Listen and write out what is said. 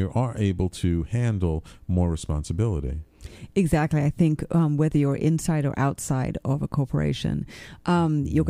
you are able to handle more responsibility Exactly. I think um, whether you're inside or outside of a corporation, um, you're